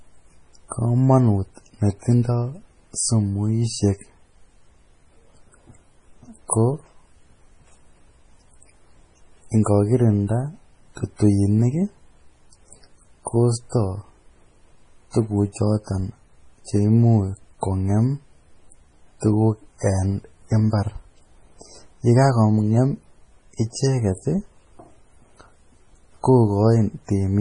Komonut netindo sumuishek ko ingokirinda tutuik kosto tukuchoton cheimuch kongem tukuk en imbar, yekakongem icheket ko koin